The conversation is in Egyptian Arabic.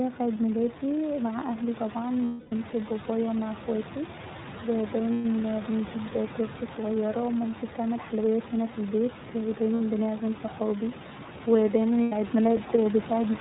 في عيد ميلادي مع اهلي طبعا مع مامتي وبابايا ومع اخواتي ودايما بنجيب تورته صغيره ومامتي بتعمل حلويات هنا في البيت ودايما بنعزم صحابي ودايما العيد ميلاد بتاعي بيكون